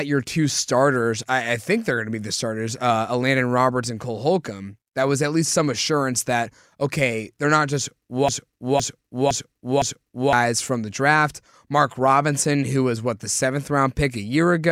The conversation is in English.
your two starters, I, I think they're going to be the starters, uh, Elandon Roberts and Cole Holcomb. That was at least some assurance that okay, they're not just walking guys from the draft. Mark Robinson, who was what the seventh round pick a year